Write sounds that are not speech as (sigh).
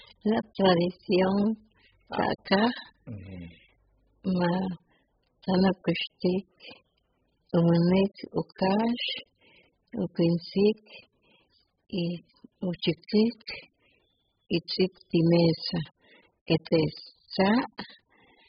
La tradición ta' kaj (hesitation) ma' tan ukäxtik umänik ukax ukinsik y uchäkik y tz'ik ti mesa ete sa'